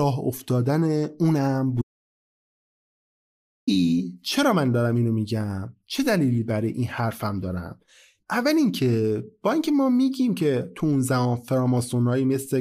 راه افتادن اونم ولی چرا من دارم اینو میگم چه دلیلی برای این حرفم دارم اول اینکه با اینکه ما میگیم که تو اون زمان فراماسونایی مثل